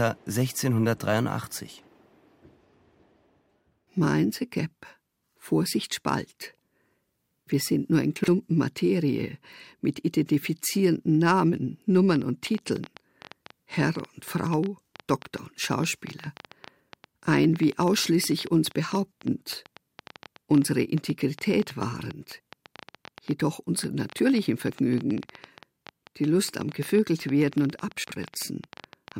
17.09.1683. Mainze Gap, Vorsicht Spalt. Wir sind nur ein Klumpen Materie mit identifizierenden Namen, Nummern und Titeln. Herr und Frau, Doktor und Schauspieler, ein wie ausschließlich uns behauptend, unsere Integrität wahrend, jedoch unsere natürlichen Vergnügen, die Lust am Gevögeltwerden und Abspritzen, am